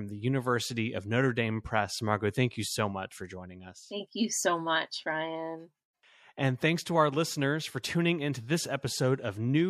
the University of Notre Dame Press. Margo, thank you so much for joining us. Thank you so much, Ryan. And thanks to our listeners for tuning into this episode of New